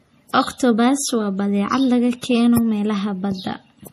Octopus waa badeecad laga keeno meelaha badda.